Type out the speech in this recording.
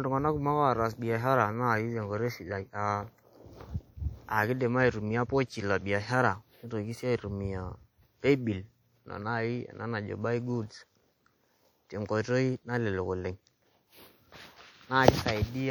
kumok ataas biashara naai tenkoitoi sidai aa keidim aitumia pochi la biashara nitoki sii aitumia paybill nena nayii ena najo buy goods tenkoitoi nalelek oleng' naa keisaidia